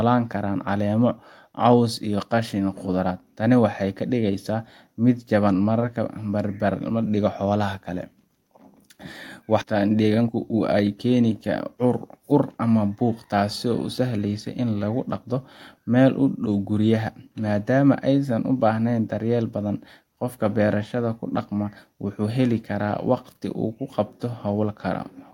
karaan caleemo, caws, iyo qashin khudradeed. Tani waxay ka dhigeysaa mid jaban marka la barbardhigo xoolaha kale. Waxaa jirta in doongadu aysan keenin ur ama buuq, taasoo u sahleysa in lagu dhaqdo meel u dhow guryaha. Maadaama aysan ubaahnayn daryeel badan, qofka beerashada ku dhaqma wuxuu heli karaa waqti uu ku qabto hawlo